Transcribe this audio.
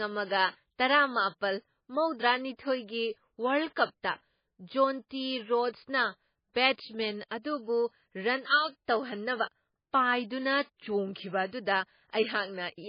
ꯑꯃꯒ ꯇꯔꯥꯃꯥꯄꯜ ꯃꯧꯗ꯭ꯔꯥꯅꯤꯊꯣꯢꯒꯤ ꯋꯥꯔꯜꯗ ꯀꯞꯇ ꯖꯣꯟꯇꯤ ꯔꯣꯗ꯭ꯁꯅ ꯕꯦꯠꯁꯃꯦꯟ ꯑꯗꯨꯕꯨ ꯔꯟ ꯑꯥꯎꯠ ꯇꯧꯍꯟꯅꯕ ꯄꯥꯏꯗꯨꯅ ꯆꯣꯡꯈꯤꯕ ꯑꯗꯨꯗ ꯑꯩꯍꯥꯛꯅ